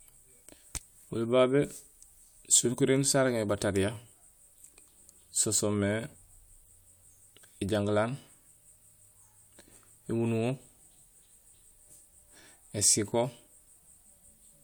Oli babé sinukuréén sa régmé batariya so soomé éjanglaan, émunduŋo, ésiko,